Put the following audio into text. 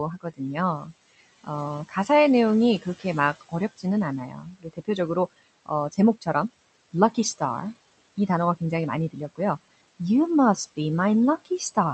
하거든요. 어, 가사의 내용이 그렇게 막 어렵지는 않아요. 그리고 대표적으로 어, 제목처럼 Lucky Star 이 단어가 굉장히 많이 들렸고요. You must be my lucky star.